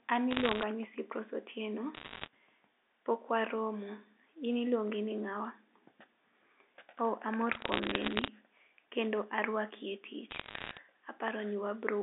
an iluonga ni Cyprose Otieno. pok waromo. in iluongi ni ngawa? oo, amor kuom neni kendo arwaki etich. aparo ni wabiro